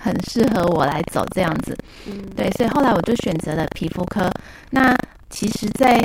很适合我来走这样子，嗯，对，所以后来我就选择了皮肤科。那其实，在